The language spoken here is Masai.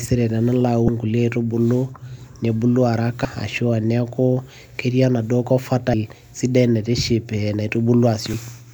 taisere tenalo aun inkaitubulu, nebulu araka ashu aa neeku keyia enaduo kop fertile ashu aa naitubulu asioki.